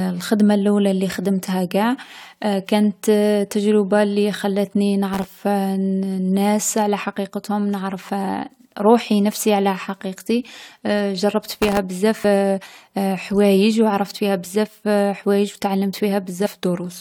الخدمة اللولة لي خدمتها قاع. كانت تجربة لي خلاتني نعرف الن-الناس على حقيقتهم، نعرف روحي، نفسي، على حقيقتي. جرّبت فيها بزاف حوايج و عرفت فيها بزاف حوايج و تعلمت فيها بزاف دروس.